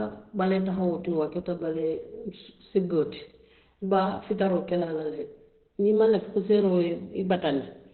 belee tahawoo ti, a keta balee sikoo ti, i be a fitaroo kela a la le niŋ i maŋ lafi puuseeroo ye i bataandi,